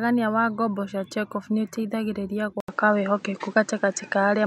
Waragania wa ngombo cia check-off nĩ ũteithagia gwaka wĩhokeku gatagatĩ ka arĩa